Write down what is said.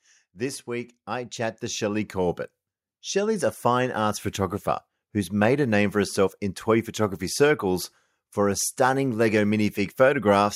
This week, I chat to Shelley Corbett. Shelley's a fine arts photographer who's made a name for herself in toy photography circles for her stunning Lego minifig photographs